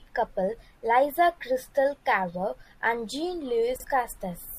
couple Lisa Crystal Carver and Jean-Louis Costes.